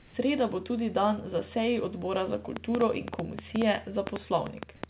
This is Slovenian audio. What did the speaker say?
Sreda bo tudi dan za seji odbora za kulturo in komisije za poslovnik.